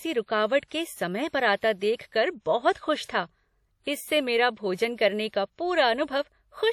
रुकावट के समय पर आता देख कर बहुत खुश था, इससे मेरा भोजन करने का पूरा अनुभव